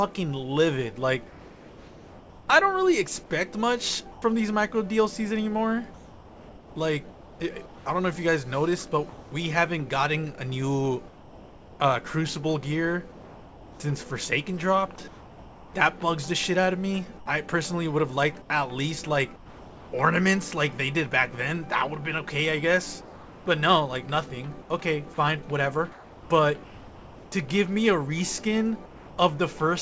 fucking livid. Like, I don't really expect much from these micro DLCs anymore. Like, I don't know if you guys noticed, but we haven't gotten a new uh, Crucible gear since Forsaken dropped. That bugs the shit out of me. I personally would have liked at least, like, ornaments like they did back then, that would have been okay, I guess. But no, like nothing. Okay, fine, whatever. But to give me a reskin of the first